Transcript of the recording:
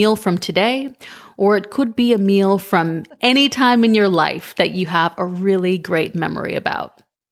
meal from today, or it could be a meal from any time in your life that you have a really great memory about.